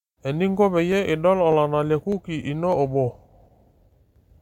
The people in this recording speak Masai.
Eninko peyie idol olana lo kuki inoo 1.